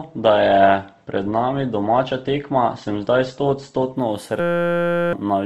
da je pred nami domača tekma, sem zdaj stoodstotno na